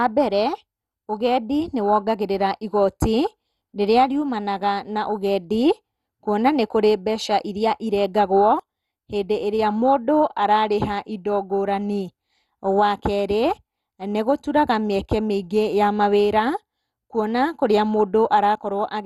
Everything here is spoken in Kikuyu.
Wambere, ũgendi nĩwongagĩrĩra igoti rĩrĩa rĩumanaga na ũgendi kuona nĩ kũrĩ mbeca iria irengagwo hĩndĩ ĩrĩa mũndũ ararĩha indo ngũrani. Wakerĩ, nĩgũturaga mĩeke mĩingĩ ya mawĩra, kuona kũrĩa mũndũ arakorwo